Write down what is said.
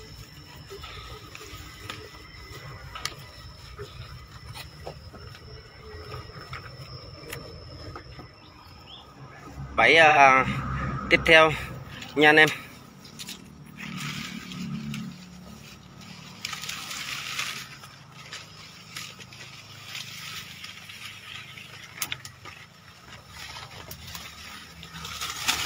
máy uh, tiếp theo nha anh em